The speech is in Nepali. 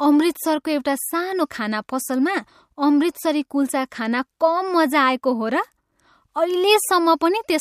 अमृतसरको एउटा सानो खाना पसलमा अमृतसरी कुल्चा खान कम मजा आएको हो र! अहिलेसम्म पनि